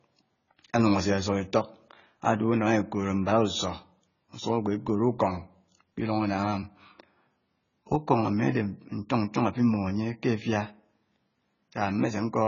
ánung àsè ásòp itòk ádè unàm èkòrò mbàrà-usò, usuk ágwò èkod ukòng kè idung ánnàng ám. Ukóng àmi ádè nchòng-nchòng àfó imum ányè kè áfiá, sá àmmèsè nkòk